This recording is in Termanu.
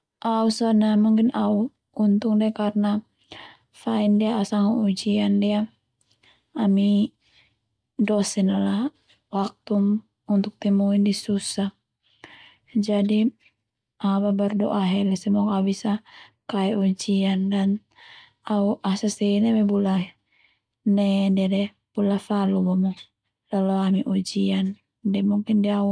Au sone mungkin au untung dia karna faindia au sanga ujian ndia ami dosen ala waktu untuk temui ndia susah, jadi au boe berdoa ahele semoga au bisa kae ujian dan au acc neme bula ne ndia de bula falu bomo lalo ami ujian de mungkin dia au